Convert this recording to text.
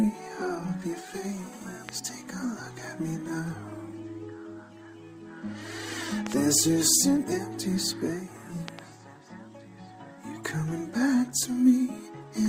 of your face. Take a look at me now. There's just an empty space. You coming back to me